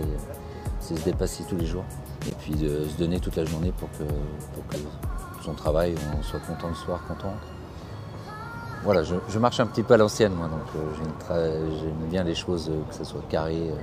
c'est se dépasser tous les jours, et puis de se donner toute la journée pour que, pour que son travail, on soit content le soir, content. Voilà, je, je marche un petit peu à l'ancienne, moi, donc j'aime bien les choses, que ce soit carré